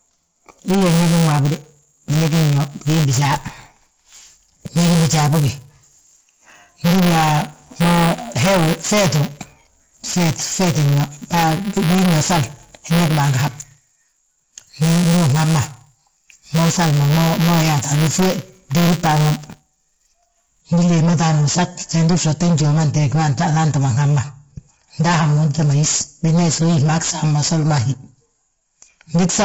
Biyaa ñegin woobo, ñégin yo, bigiim bijaa, gñégim bijaa bógi, ndi biyaa mo wéeyi. feeti wi, feet, feetin yo, bin yo sal ñég bangí yo hab. Ñég du uhabma, mo sali yaatu, alúŧi we, bdiini baawomi, ndi léeyi ma to usat njandi lotte njuuma we nteegi, we alaanti ma nhabma. Nda ahabma untita ma yís, binyaa so uyísma san gsaam ma soli a hí, ndi gsaam